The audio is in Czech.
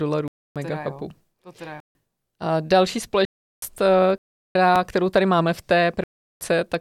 dolarů megahubu. To teda jo. A další společnost, eh, která, kterou tady máme v té první trojce, tak